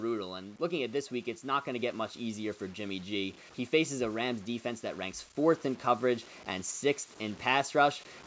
brutal. And looking at this week, it's not going to get much easier for Jimmy G. He faces a Rams defense that ranks fourth in coverage and sixth in pass rush.